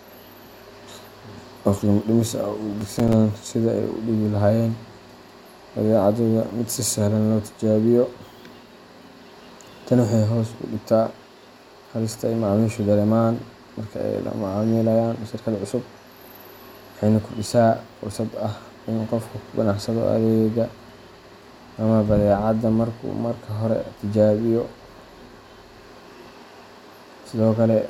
oo qiimo dhimis ah u adeegsadaan sidii ay uga dhigi lahaayeen badeecadooda mid si sahlan loo tijaabiyo. Tani waxay hoos u dhigtaa halista ay macaamiishu dareemaan marka ay la macaamilayaan shirkad cusub, waxayna kordhisaa fursadda ah in qofku ku qanacsanaado adeegga ama badeecadda markuu mar hore tijaabiyo Sidoo kale.